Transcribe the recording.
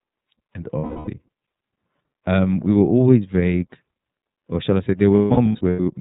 and honesty um, we were always vague, or shall I say, there were moments where we,